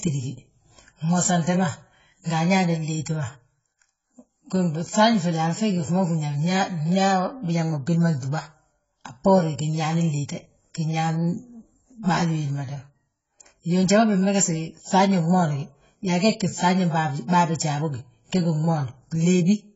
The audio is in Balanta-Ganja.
gtídi gi, fwosante ma, nga añaani liiti ma. Fŧafñe fe daal, fe gí fi ma, húri yaa fnyaa biñaŋ ma gwili ma gdúba. A bboorin ginñaani liite, ginñaani ɓaali wiindi ma. Njali ma bimmegsigi fŧafñi fmooni gi yaa geegi fŧafñi bâan bijaa bógi ge gí gmoon, gleebi,